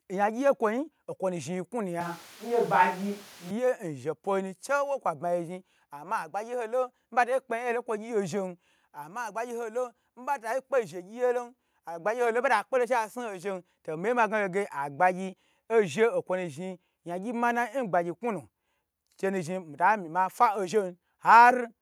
yan gyi ye kwo yi nkwo na zhni mi kna na yan ngye bga gyi yiye nshe pwo yino chewo kwa ba yi zhni ama agbagyi holo nbatoi yan yelo nkwo gyi ozhen ama agbayi ho lo n ba ta kpe shegyi yelon, agbayi ho lo nba ta kpe she ha sni ozhen to miye ma gna fe ga agbagyi, ozhe okwonu zhi yan gyi manayi ngbagyi knwu wo chenu zhni mifa mi mafa ozhe har